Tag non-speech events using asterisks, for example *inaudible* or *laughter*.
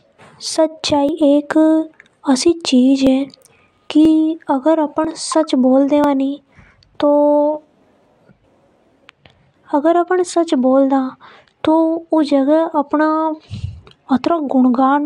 एक ऐसी चीज है *noise* की अगर अपन सच बोल देवा नि तो ऊ जगह अपना घणा गुणगान